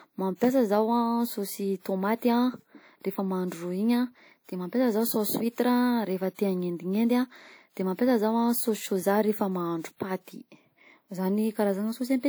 mampiasa zaho a saosy tomaty refa mahandro ro igny a de mampiasa zaho saosy huitre refa te hagnendignendy de mampiasa zaho a saosy sôza refa mahandro paty, zany karazagna saosy